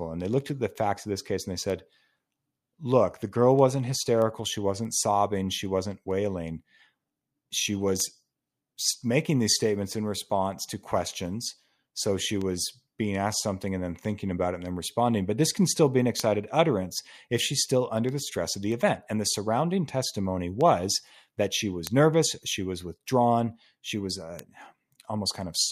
And they looked at the facts of this case and they said, look, the girl wasn't hysterical, she wasn't sobbing, she wasn't wailing. She was making these statements in response to questions. So she was being asked something and then thinking about it and then responding. But this can still be an excited utterance if she's still under the stress of the event. And the surrounding testimony was that she was nervous, she was withdrawn, she was uh, almost kind of